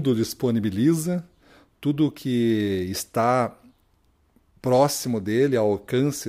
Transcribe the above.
disponibiliza, tudo o que está próximo dele, ao alcance